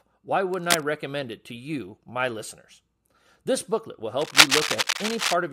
why wouldn't I recommend it to you, my listeners? This booklet will help you look at any part of